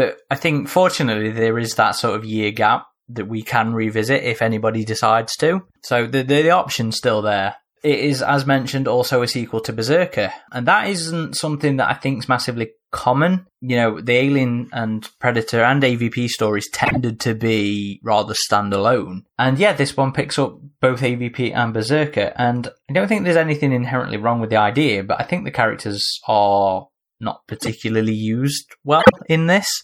But I think fortunately there is that sort of year gap that we can revisit if anybody decides to. So the the, the option's still there. It is, as mentioned, also a sequel to Berserker, and that isn't something that I think is massively common. You know, the Alien and Predator and AVP stories tended to be rather standalone. And yeah, this one picks up both AVP and Berserker, and I don't think there's anything inherently wrong with the idea, but I think the characters are not particularly used well in this.